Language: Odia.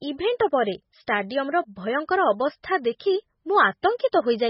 ଇଭେଣ୍ଟ ପରେ ଷ୍ଟାଡିୟମର ଭୟଙ୍କର ଅବସ୍ଥା ଦେଖି ମୁଁ ଆତଙ୍କିତ